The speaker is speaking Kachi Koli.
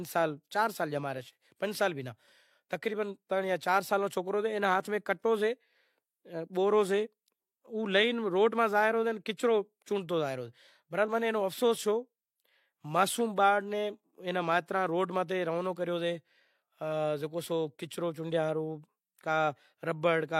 تی امیں پرماتما نیں پرارتھنا کراں سئہ کہ اماں ری قوم جیکو بھی سئہ پوئتے سئہ کجھ تھاں رو آشریواد ہوئے تمیں